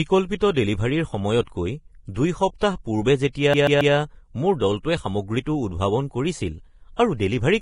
পৰিকল্পিত ডেলিভাৰীৰ সময়তকৈ ২ সপ্তাহ পূৰ্বে যেতিয়া মোৰ দলটোৱে সামগ্ৰীটো উদ্ভাৱন কৰিছিল আৰু ডেলিভাৰী